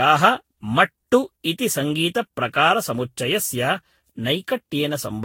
मट्टु इति सङ्गीतप्रकारसमुच्चयस्य नैकट्येन